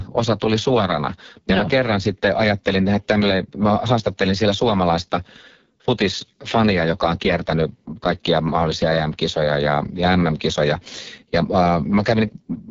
osa tuli suorana. Ja Joo. mä kerran sitten ajattelin tehdä tämmöinen, mä haastattelin siellä suomalaista futisfania, joka on kiertänyt kaikkia mahdollisia EM-kisoja ja, ja MM-kisoja. Ja äh, mä kävin,